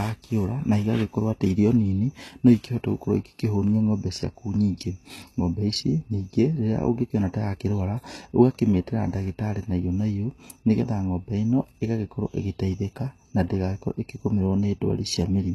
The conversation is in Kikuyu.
itirakĩũra na igagĩkorwo atĩ irio nini, no ikĩhote gũkorwo igĩkĩhũnia ng'ombe ciaku nyingĩ. Ng'ombe ici ningĩ rĩrĩa ũngĩkĩona ta yakĩrwara, ũgakĩmĩtĩra ndagĩtarĩ na iyo na iyo, nĩ getha ng'ombe ĩno ĩgagĩkorwo ĩgĩteithĩka, na ndĩgagĩkorwo ĩkĩgũmĩrwo nĩ ndwari cia mĩrimũ.